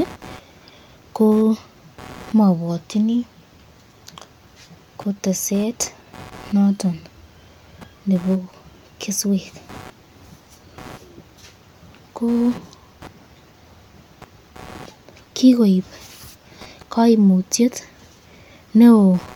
ko mabwatyini ko teset noon nebo keswek, ko kikoib kaimutyet neo